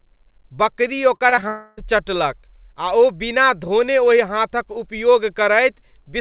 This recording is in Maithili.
बकरी ओकर चटलक, आ ओ बिना धोने ओहि हाथक उपयोग करैत